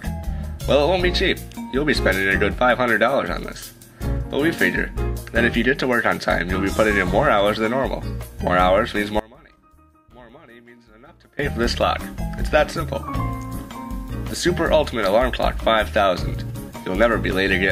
Well, it won't be cheap, you'll be spending a good $500 on this. But we figure that if you get to work on time, you'll be putting in more hours than normal. More hours means more pay for this clock. It's that simple. The Super Ultimate Alarm Clock 5000. You'll never be late again.